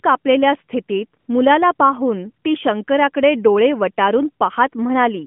कापलेल्या स्थितीत मुलाला पाहून ती शंकराकडे डोळे वटारून पहात म्हणाली.